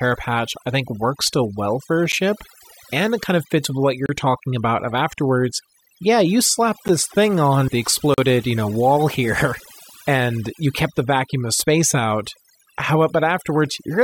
patch, I think works still well for a ship, and it kind of fits with what you're talking about of afterwards. Yeah, you slapped this thing on the exploded, you know, wall here, and you kept the vacuum of space out. How, but afterwards, you're